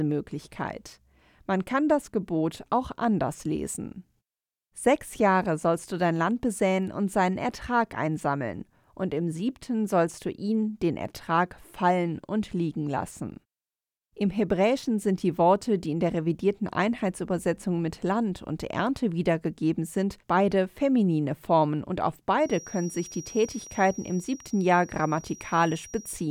Lesemöglichkeit. Man kann das Gebot auch anders lesen. Sechs Jahre sollst du dein Land besäen und seinen Ertrag einsammeln, und im siebten sollst du ihn, den Ertrag, fallen und liegen lassen. Im Hebräischen sind die Worte, die in der revidierten Einheitsübersetzung mit Land und Ernte wiedergegeben sind, beide feminine Formen und auf beide können sich die Tätigkeiten im siebten Jahr grammatikalisch beziehen.